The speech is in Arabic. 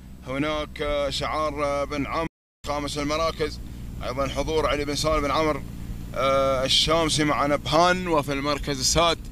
هناك شعار بن عمر خامس المراكز ايضا حضور علي بن سالم بن عمر آه، الشامسي مع نبهان وفي المركز السادس